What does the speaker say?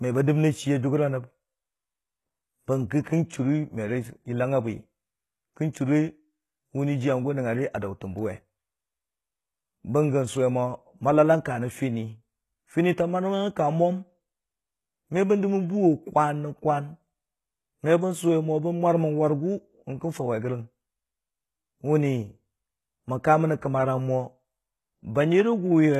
me bə dəmmən ə chii ə yuggər ə nəb bərka kan chuurə me rə yilləng a bwi, ka chuure wu ni ji həngu nəngngə rə ə dəutən bə we. Bəng gə suwe mo mələləng ka rə fini fini tə mələləngngi ka mwam me bən dəmmən nibuwu kwan nən kwan, me bən suwe mo bən mwarmən warigu yang ka suwe gərəng wuni mən ka mənnən kamərəng mo bənyi rəgu wun